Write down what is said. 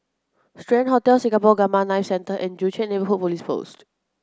Strand Hotel Singapore Gamma Knife Centre and Joo Chiat Neighbourhood Police Post